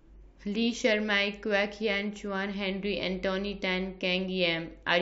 Lee Shermay Kwek Hian Chuan Henry and Tony Tan Keng Yam Are